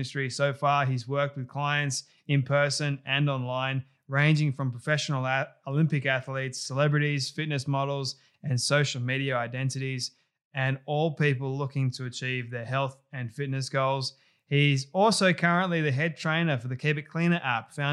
industry so far, he's worked with clients in person and online, ranging from professional Olympic athletes, celebrities, fitness models, and social media identities, and all people looking to achieve their health and fitness goals. He's also currently the head trainer for the Keep It Cleaner app, founded